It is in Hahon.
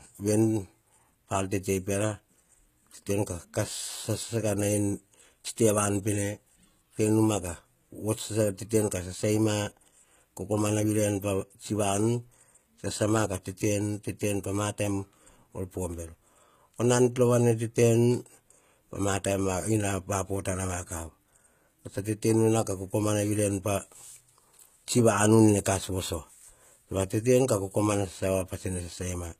veni pa ar tete peara. Tenu ka kas sasa ka nai pa tsi te vanu pene, noma ka tete nu ka tete nu ka sasai ma. Kokomana virainu pa vanu, sasama ka tete, tetenu pa ma taim voro po bero. Nan rova nene tenu, pa ma potana vakav. Tsa tete nu nao ka. Kokoma virai nu nao pa tsi vanu nene kas voso. Tete nu ka kokomana, voa tsene sasai ma.